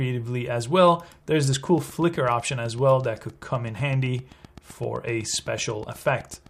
creatively as well. There's this cool flicker option as well that could come in handy for a special effect.